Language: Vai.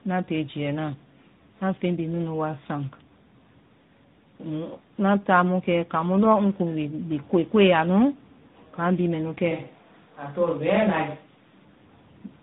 ŋna tie jɛɛ naã. Ŋna feŋ bhii nu nu wa saŋ, komu ŋna táa mu kɛ, kaŋ mu lɔɔ ŋ kuŋ wi ko-koikoi ya nu, kaŋ bhii mɛ nu kɛ. nu tɔŋ red light